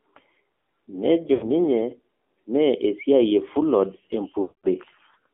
Nejo ninye me esia e Fulod empurore